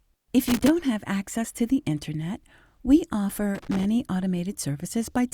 If you don't have access to the Internet, we offer many automated services by